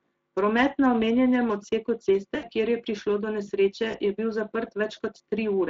Promet na omenjenem odseku ceste, kjer je prišlo do nesreče, je bil zaprt več kot tri ure.